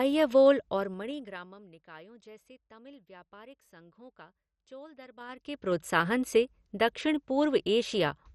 अय्यवोल और मणिग्रामम निकायों जैसे तमिल व्यापारिक संघों का चोल दरबार के प्रोत्साहन से दक्षिण पूर्व एशिया